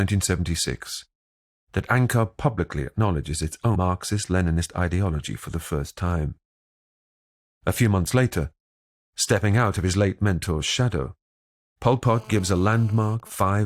1976 that Angkar publicly acknowledges its own Marxist Leninist ideology for the first time. A few months later, stepping out of his late mentor's shadow, Pol Pot gives a landmark five